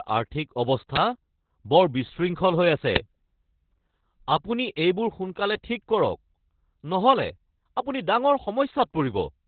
আৰ্থিক অৱস্থা বৰ বিশৃংখল হৈ আছে! আপুনি এইবোৰ সোনকালে ঠিক কৰক নহ'লে আপুনি ডাঙৰ সমস্যাত পৰিব।